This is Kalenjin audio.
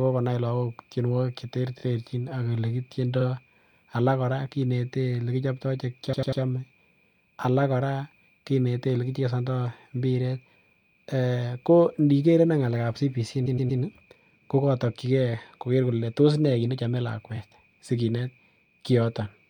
lagok tienwogik cheterchin ak olekitiendo. Alak kora kinete olekichopto chekiame, alak kora kinete olekichesondo mbiret. Kondiger innei ngalekab CBC ini, ko katokyike koger kole tos ne nechome lakwet sikinet kioto.